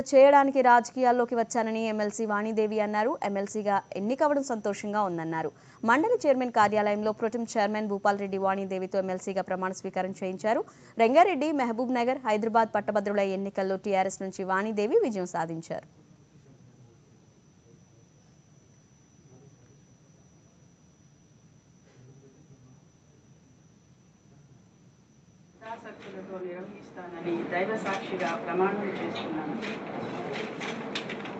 చేయడానికి రాజకీయాల్లోకి వచ్చానని ఎమ్మెల్సీ వాణిదేవి అన్నారు ఎమ్మెల్సీగా ఎన్నికవడం సంతోషంగా ఉందన్నారు మండలి చైర్మన్ కార్యాలయంలో ప్రోటం చైర్మన్ భూపాల్ రెడ్డి వాణిదేవితో ఎమ్మెల్సీగా ప్రమాణ స్వీకారం చేయించారు రంగారెడ్డి మహబూబ్ నగర్ హైదరాబాద్ పట్టభద్రుల ఎన్నికల్లో టీఆర్ఎస్ నుంచి వాణిదేవి విజయం సాధించారు సాక్షులతో నిర్వహిస్తానని దైవ సాక్షిగా ప్రమాణం చేస్తున్నాను